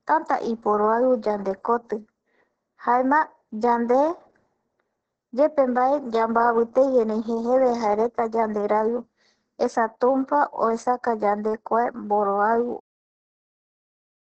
täta iporoaɨu yande kotɨ jaema yande yepe mbae yambavɨ tei erei jejeve jaereta yanderaɨu esa tumpa oesaka yande kuae mboroaɨu ou omano kurusure